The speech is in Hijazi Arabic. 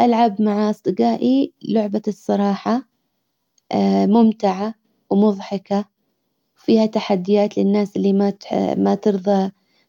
العب مع اصدجائي لعبة الصراحة ممتعة ومضحكة فيها تحديات للناس اللي ما ما ترضى